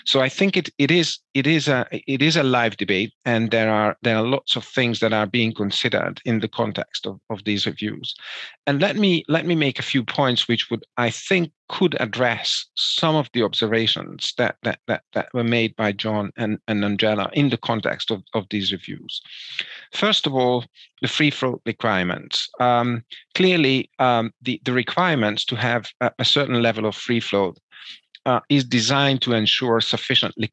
So I think it it is it is a it is a live debate, and there are there are lots of things that are being considered in the context of, of these reviews. And let me let me make a few points which would I think could address some of the observations that that that, that were made by John and, and Angela in the context of, of these reviews. First of all, the free float requirements. Um, clearly, um, the, the requirements to have a, a certain level of free float uh, is designed to ensure sufficient